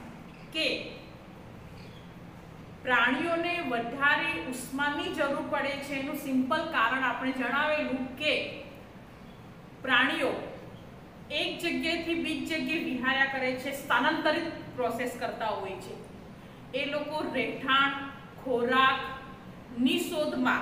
કે પ્રાણીઓને વધારે ઉષ્માની જરૂર પડે છે એનું સિમ્પલ કારણ આપણે જણાવેલું કે પ્રાણીઓ એક જગ્યાએથી બીજ જગ્યાએ વિહાર્યા કરે છે સ્થાનાંતરિત પ્રોસેસ કરતા હોય છે એ લોકો રહેઠાણ ખોરાકની શોધમાં